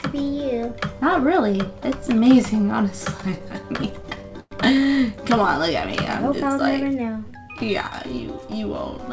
to be you. Not really. It's amazing, honestly. me. Come on, look at me. I'm just I'll like, never know. Yeah, you you won't.